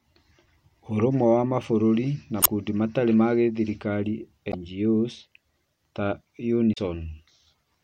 ũrũmwe wa Mabũrũri, na makundi matarĩ ma gĩthirikari (NGOs) ta Unision